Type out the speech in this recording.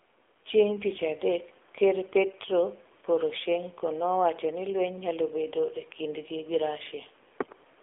Chieng' tich adek ker Petro Poroshenko nowacho ni lweny nyalo bedo ekindgi gi Russia.